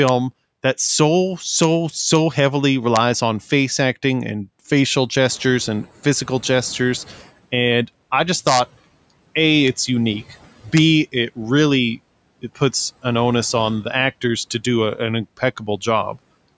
film that so, so, so heavily relies on face acting and facial gestures and physical gestures? And I just thought, A, it's unique. B, it really it puts an onus on the actors to do a, an impeccable job.